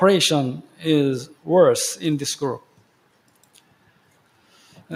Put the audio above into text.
reoperation is worse in this group. The